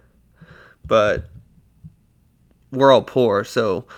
but we're all poor so